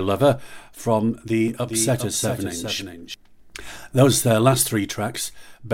Lover from the Upsetter 7 inch. Those uh, last three tracks